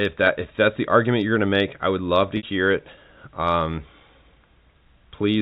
if that if that's the argument you're going to make, I would love to hear it. Um, please